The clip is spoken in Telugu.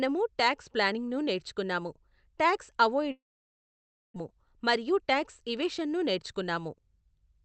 మనము టాక్స్ ప్లానింగ్ను నేర్చుకున్నాము, టాక్స్ అవొఇడెన్స్ను మరియు టాక్స్ ఇవేషన్ను నేర్చుకున్నాము.